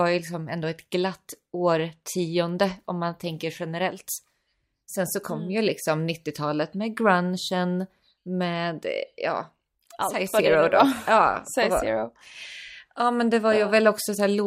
var ju liksom ändå ett glatt årtionde om man tänker generellt. Sen så kom mm. ju liksom 90-talet med grungen, med ja, size zero då. Ja, size zero. Ja, men det var ju ja. väl också så här